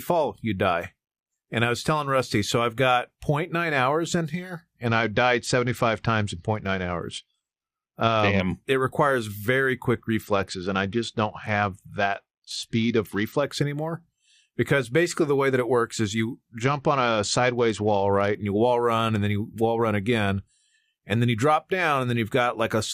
fall, you die. And I was telling Rusty, so I've got 0.9 hours in here, and I've died 75 times in 0.9 hours. Um, Damn. It requires very quick reflexes, and I just don't have that speed of reflex anymore. Because basically, the way that it works is you jump on a sideways wall, right? And you wall run, and then you wall run again and then you drop down, and then you've got like a